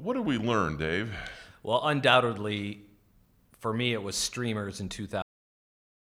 what did we learn, Dave? Well, undoubtedly, for me, it was streamers in 2016.